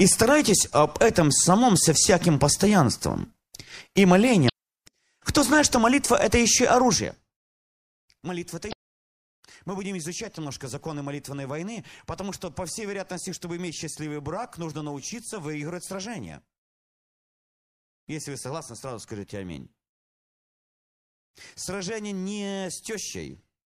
и старайтесь об этом самом со всяким постоянством и молением Кто знает, что молитва – это еще и оружие. Молитва – это Мы будем изучать немножко законы молитвенной войны, потому что, по всей вероятности, чтобы иметь счастливый брак, нужно научиться выигрывать сражения. Если вы согласны, сразу скажите «Аминь». Сражение не с тещей